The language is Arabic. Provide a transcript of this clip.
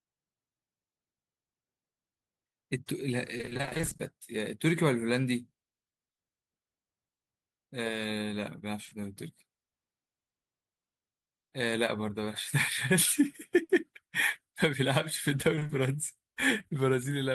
الت... لا, لا اثبت يا التركي ولا الهولندي آه لا ما بيعرفش الدوري التركي آه لا برضه ما بيعرفش الدوري الهولندي ما بيلعبش في الدوري الفرنسي البرازيلي لا